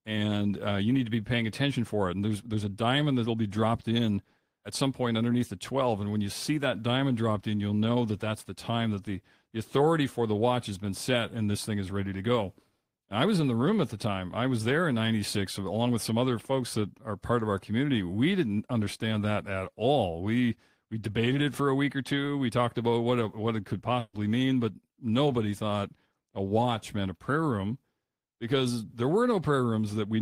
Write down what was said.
and uh, you need to be paying attention for it. And there's there's a diamond that'll be dropped in at some point underneath the 12. And when you see that diamond dropped in, you'll know that that's the time that the, the authority for the watch has been set and this thing is ready to go. I was in the room at the time. I was there in 96 along with some other folks that are part of our community. We didn't understand that at all. We we debated it for a week or two. We talked about what a, what it could possibly mean, but nobody thought a watch meant a prayer room because there were no prayer rooms that we